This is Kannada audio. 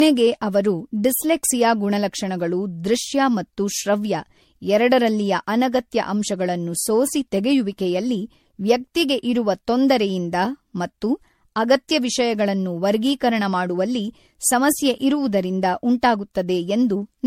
ಕೊನೆಗೆ ಅವರು ಡಿಸ್ಲೆಕ್ಸಿಯಾ ಗುಣಲಕ್ಷಣಗಳು ದೃಶ್ಯ ಮತ್ತು ಶೃವ್ಯ ಎರಡರಲ್ಲಿಯ ಅನಗತ್ಯ ಅಂಶಗಳನ್ನು ಸೋಸಿ ತೆಗೆಯುವಿಕೆಯಲ್ಲಿ ವ್ಯಕ್ತಿಗೆ ಇರುವ ತೊಂದರೆಯಿಂದ ಮತ್ತು ಅಗತ್ಯ ವಿಷಯಗಳನ್ನು ವರ್ಗೀಕರಣ ಮಾಡುವಲ್ಲಿ ಸಮಸ್ಯೆ ಇರುವುದರಿಂದ‌ ಉಂಟಾಗುತ್ತದೆ ಎಂದು